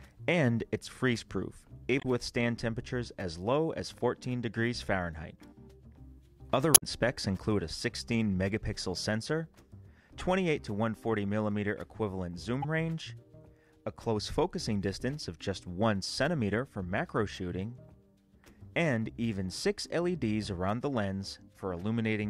and it's freeze proof, able withstand temperatures as low as 14 degrees Fahrenheit. Other specs include a 16 megapixel sensor, 28 to 140 millimeter equivalent zoom range, a close focusing distance of just 1 centimeter for macro shooting, and even six LEDs around the lens for illuminating